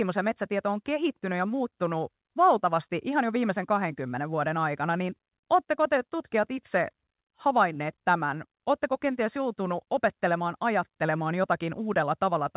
ja metsätieto on kehittynyt ja muuttunut valtavasti ihan jo viimeisen 20 vuoden aikana, niin Oletteko te tutkijat itse havainneet tämän Oletteko kenties joutunut opettelemaan ajattelemaan jotakin uudella tavalla